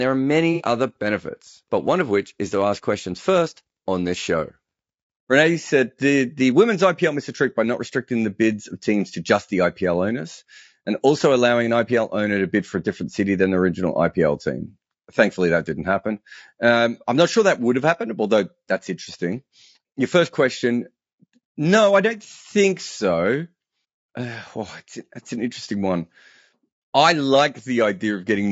there are many other benefits, but one of which is to ask questions first on this show. Renee said the, the women's IPL missed a trick by not restricting the bids of teams to just the IPL owners and also allowing an IPL owner to bid for a different city than the original IPL team. Thankfully, that didn't happen. Um, I'm not sure that would have happened, although that's interesting. Your first question no, I don't think so. Uh, oh, it's, it's an interesting one. I like the idea of getting